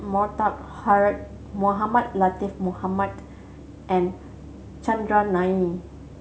Montague Harrod Mohamed Latiff Mohamed and Chandran Nair